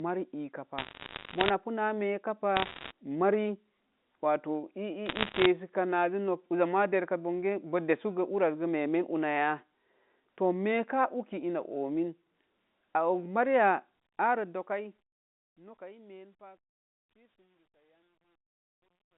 mari ii ka pa, mona puka meeka pa mari wato e-e-kesaʃ najə, nok uzza maa derka bonge bōo dessugo urrazgə meemen una ya? To me̱e̱ka uki ina ōōmin, a og mariya āā roo do̱o̱kai, noka e̱e̱ meen pak sə ii sumrassa yangi, uri